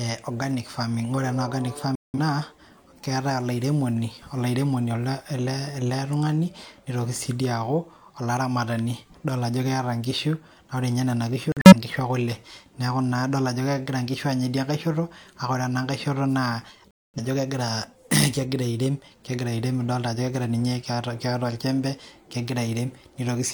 organic farming. Wore ena organic farming naa, keetae olairemoni, olairemok ele tungani, nitoki sii dii aaku, olaramatani. Idol ajo keeta inkishu, naa wore ninye niana kishu inkishu ekule. Neeku naa idol ajo kekira inkishu aanya idiankae shoto, kake wore enankae shoto naa ajo kekira airem idol ajo kekira ninye keeta olchembe, kekira airem. Nitoki sii